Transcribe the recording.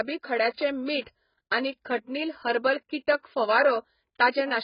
खड्याचें मीठ आनी खटनील हर्बल कीटक फवारो ताजें